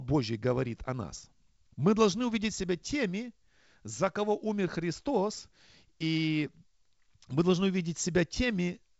Божье говорит о нас? Мы должны увидеть себя теми, за кого умер Христос, и мы должны увидеть себя теми,